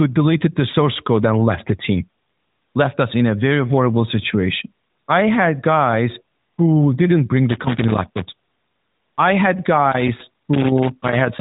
deleted the source code and left the team, left us in a very horrible situation. I had guys who didn't bring the company laptops. I had guys who I had